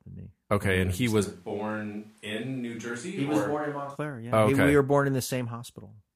than me. Okay, and he was 30. born in New Jersey. He or? was born in Montclair. Yeah, oh, okay. we were born in the same hospital.